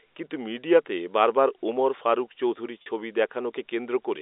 কিন্তু মিডিয়াতে বারবার ওমর ফারুক চৌধুরীর ছবি দেখানো কে কেন্দ্র করে